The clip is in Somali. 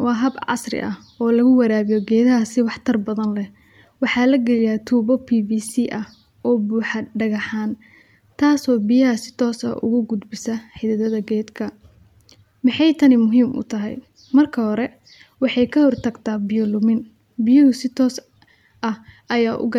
waa hab casri ah oo lagu waraabiyo geeda si waxtar badan leh. Waxaa la geliyaa tuubo PVC ah oo buxa dhagaxaan, taasoo biyaha sitoosa ugu gudbisa xidadada geedka. Maxay tani muhiim u tahay? Marka hore, waxey ka hor tagtaa biyo-lumin. Biyuhu sitoos ah ayaa u